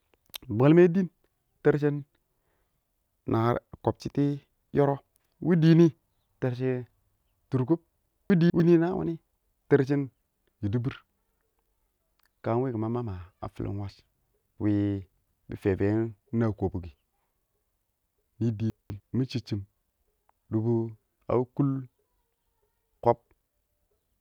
bwɛlmɛ dɪɪn tɛrsin kɔb shɪtɪ yɔrɔb, wɪ dii ni tɛrshɪ turkub, wɪ diɪ nanin wini tɛrshin yɪdɪbɪr kan wɛ kʊ ma man a fɪlɪn wash wɪ bɪ fɛfɛwɛ ɪng na kibɔ kɪ nii dɪɪn mɪ chibshim a wɪ kʊl kɔb